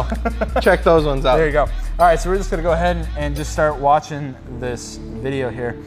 check those ones out. There you go. All right, so we're just gonna go ahead and just start watching this video here.